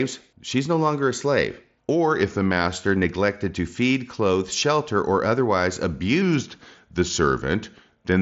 she's no longer a slave. Or if the master neglected to feed, clothe, shelter, or otherwise abused the servant, then